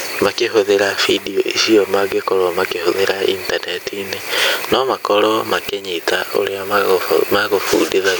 makĩhũthĩra bindiũ icio mangĩkorwo makĩhũthĩra intaneti-inĩ, no makorwo makĩnyita ũrĩa makũbundithagio